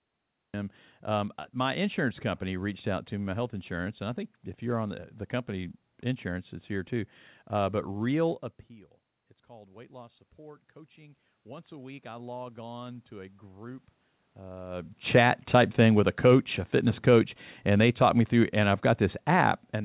gym. Um, uh, my insurance company reached out to my health insurance, and I think if you're on the, the company insurance, it's here too. Uh, but Real Appeal. It's called weight loss support coaching. Once a week, I log on to a group uh, chat type thing with a coach, a fitness coach, and they talked me through. And I've got this app, and